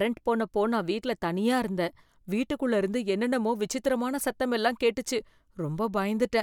current போனப்போ நான் வீட்டுல தனியா இருந்தேன், வீட்டுக்குள்ள இருந்து என்னென்னமோ விசித்திரமான சத்தமெல்லாம் கேட்டுச்சு, ரொம்ப பயந்துட்டேன்